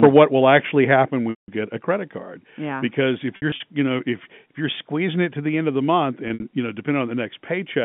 for what will actually happen when get a credit card. Yeah. Because if you're you know if if you're squeezing it to the end of the month and you know depending on the next paycheck,